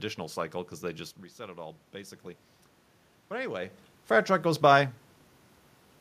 additional cycle because they just reset it all basically. But anyway, fire truck goes by.